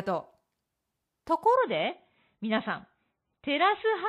とう。ところで、皆さん、テラスハ